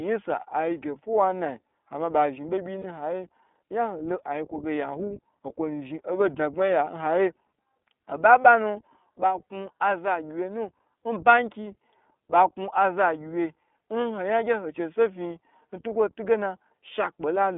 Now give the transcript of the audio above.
nsa ayi ge 419 ama bha zhin ayan abyi yi nu n naye. Yan hoi lo ayi kwo ge yawu n kwo nuzhin abo dnagbma yi nnaye oba ba nu baku aza agyiwye nu nna banki bai kun aza agyiwye nho yan ye nhoi chei sofiyin ntugena shakpe lalo,